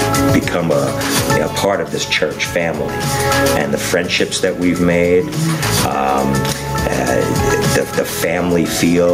become a, a part of this church family and the friendships that we've made. Um, uh, the, the, family feel,